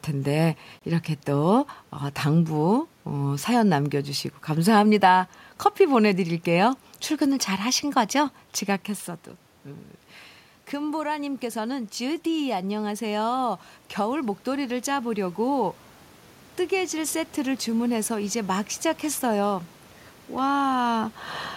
텐데, 이렇게 또, 어, 당부, 어, 사연 남겨주시고 감사합니다. 커피 보내드릴게요. 출근을 잘 하신 거죠? 지각했어도. 음. 금보라님께서는, 즈디, 안녕하세요. 겨울 목도리를 짜보려고 뜨개질 세트를 주문해서 이제 막 시작했어요. 와.